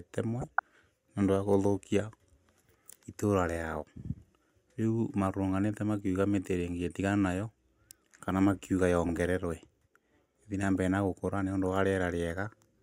ĩtemwe nĩ ũndũ wa gũthũkia itũra rĩao, rĩu marũrũnganĩte makiuga mĩtĩ rĩngĩ ĩtiganwo nayo kana makiuga yongererwe ithiĩ na mbere na gũkũra nĩũndũ wa rĩera rĩega